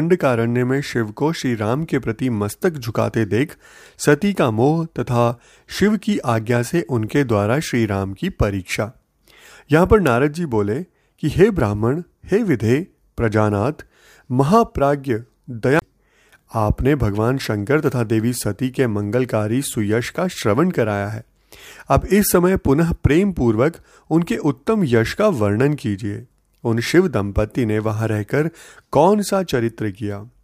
दंड कारण्य में शिव को श्री राम के प्रति मस्तक झुकाते देख सती का मोह तथा शिव की आज्ञा से उनके द्वारा श्री राम की परीक्षा यहाँ पर नारद जी बोले कि हे ब्राह्मण हे विधे प्रजानाथ महाप्राज्य दयानिधे आपने भगवान शंकर तथा देवी सती के मंगलकारी सुयश का श्रवण कराया है अब इस समय पुनः प्रेम पूर्वक उनके उत्तम यश का वर्णन कीजिए उन शिव दंपति ने वहाँ रहकर कौन सा चरित्र किया